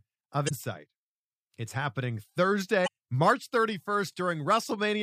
of Insight. It's happening Thursday, March 31st during WrestleMania